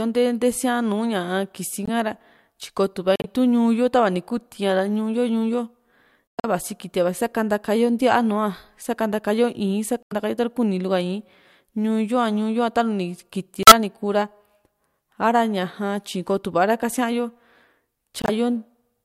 te teesiaa nùù ñaa kisi ka´ra tyi ko tuva itu´n ñuu yo tava ni kuu ti´a ra ñuuyo ñuuyo tavaasi kiti´a sabtaka yo ntíaa nùù a sakanta ka yo ii´n sakanta ka yo taru kuu ni luu ka ii´n ñuyo´a ñuyo´a taru ni kiti ta ni kuu ra ha´ra ña tyi ko tuvara kasia´yo tyayo